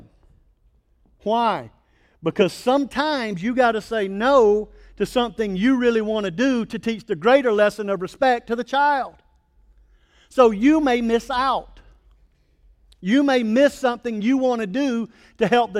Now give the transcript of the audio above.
Why? Because sometimes you got to say no to something you really want to do to teach the greater lesson of respect to the child. So you may miss out. You may miss something you want to do to help the